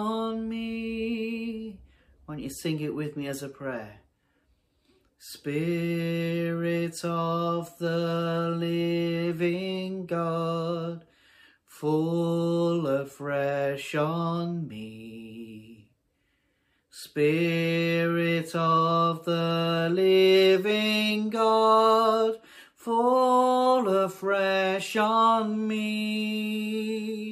me. Why don't you sing it with me as a prayer? Spirit of the living God, fall afresh on me. Spirit of the living God, fall afresh on me.